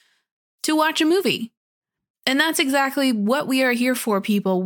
to watch a movie? And that's exactly what we are here for, people.